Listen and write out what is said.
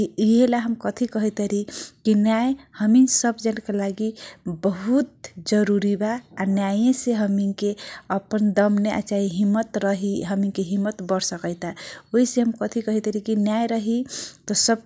इहेला हम कथी कहै तारी त न्याय हामी सबके लागि बहुत जरुरी बा न्याय से हामी के अपन दम्ने चाहे हिम्मत रही कि हिम्मत बर सकैता ओही से हम कथी कहै तारिकी न्याय रही त सब